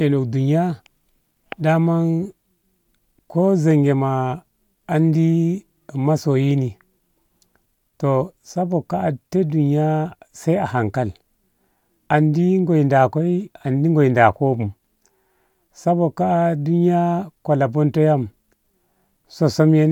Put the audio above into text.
deinok duniya dama ko zonge ma andi masoyinni toh sabok ka a te duniya sai a hankali andi ngoi da koi andi ngoi da koi bu sabok ka a duniya kola bonto yam so samyo